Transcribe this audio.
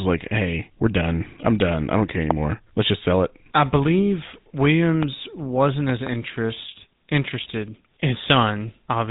like, "Hey, we're done. I'm done. I don't care anymore. Let's just sell it." I believe Williams wasn't as interest interested. His son,